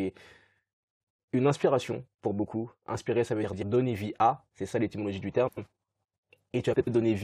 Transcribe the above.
es une inspiration pour beaucoup. Inspirer, ça veut dire donner vie à, c'est ça l'étymologie du terme. Et tu as peut-être donné